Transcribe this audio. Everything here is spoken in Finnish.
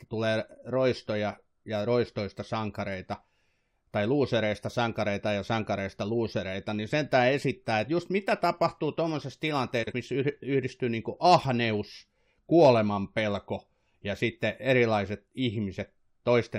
tulee roistoja ja roistoista sankareita – tai luusereista sankareita ja sankareista luusereita, niin sen tämä esittää, että just mitä tapahtuu tuommoisessa tilanteessa, missä yhdistyy niin kuin ahneus, kuoleman pelko ja sitten erilaiset ihmiset toistensa